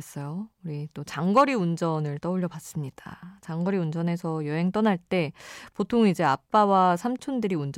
아니겠어요? 우리 또 장거리 운전을 떠올려 봤습니다. 장거리 운전에서 여행 떠날 때 보통 이제 아빠와 삼촌들이